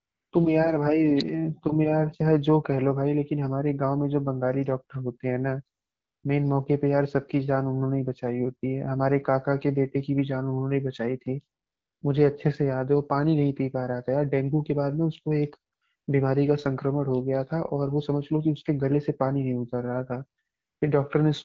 तुम यार भाई तुम यार चाहे जो कह लो भाई लेकिन हमारे गांव में जो बंगाली डॉक्टर होते हैं ना मेन मौके पे यार सबकी जान उन्होंने ही बचाई होती है हमारे काका के बेटे की भी जान उन्होंने ही बचाई थी मुझे अच्छे से याद है वो पानी नहीं पी पा रहा था यार डेंगू के बाद ना उसको एक बीमारी का संक्रमण हो गया था और वो समझ लो कि उसके गले से पानी नहीं उतर रहा था फिर डॉक्टर ने